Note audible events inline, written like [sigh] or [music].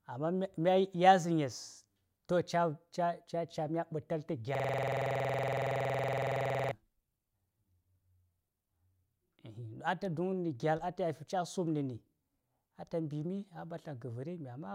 amma, mya yel yasaŋes, to ca-ca-ca ca: mya ɓital ta gyal man [hesitation] don a tayi tu na gya:l a taya fi, casum nani a taya mbimi a mbaslaŋ gavari, mya